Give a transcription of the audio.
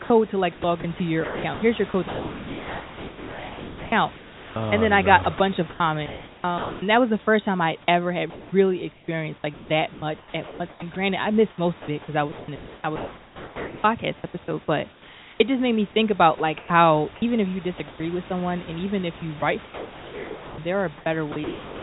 code to like log into your account. Here's your code to log into your account" because people were trying to hack into my account. Oh, and then I no. got a bunch of comments. Um, and that was the first time I ever had really experienced like that much at once. And granted, I missed most of it because I was in a, I was recording a podcast episode, but it just made me think about like how even if you disagree with someone and even if you rightfully disagree with someone, there are better ways to